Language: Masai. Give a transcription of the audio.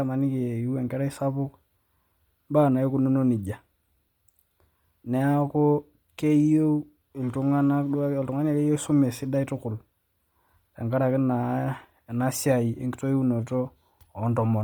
imanike eiu enkerai sapuk ,mbaa naikunono nejia, neaku keyieu ltunganak oltungani akeyie oisume tukul enasiai ontoinoto ontomonok.